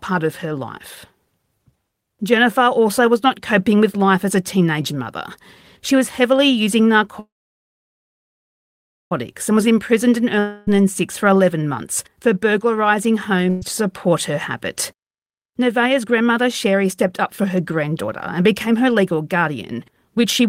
part of her life. Jennifer also was not coping with life as a teenage mother. She was heavily using narcotics and was imprisoned in early 2006 for 11 months for burglarizing homes to support her habit. Nevaeh's grandmother Sherry stepped up for her granddaughter and became her legal guardian, which she